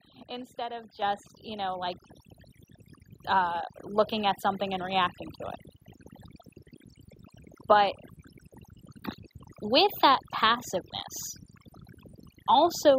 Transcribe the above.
instead of just, you know, like uh, looking at something and reacting to it. But with that passiveness also